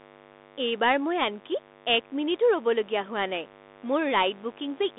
এইবাৰ মই আনকি এক মিনিটো ৰ'বলগীয়া হোৱা নাই। মোৰ ৰাইড বুকিং যে